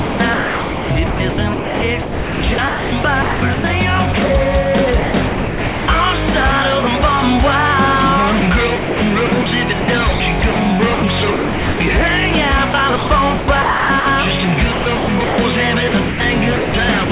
night.